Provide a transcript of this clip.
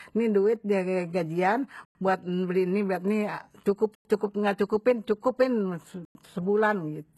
nih duit gajian buat beli ini beli ini, cukup cukup cukupin sebulan